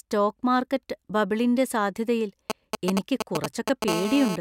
Stock market ബബിളിന്‍റെ സാധ്യതയിൽ എനിക്ക് കുറച്ചൊക്കെ പേടിയുണ്ട്.